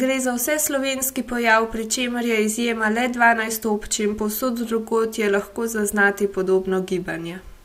Gre za vseslovenski pojav, pri čemer je izjema le dvanajst občin, povsod drugod je lahko zaznati podobno gibanje.